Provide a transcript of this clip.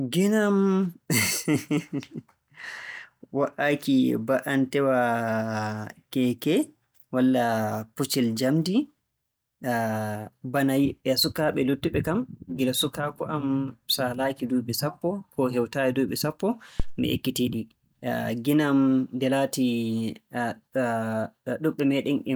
Nginam wa"aaki ba"anteewa keeke walla puccel-njamndi, bana e- sukaaɓe luttuɓe kam, gila sukaaku kam saalaaki duuɓi sappo koo heewtaayi duuɓi sappo mi ekkitiiɗi. Nginam nde laatii, ɗuuɗɓe meeɗen en